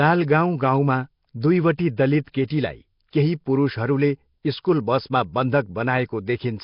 लालगाउँ गाउँमा दुईवटी दलित केटीलाई केही पुरुषहरूले स्कुल बसमा बन्धक बनाएको देखिन्छ।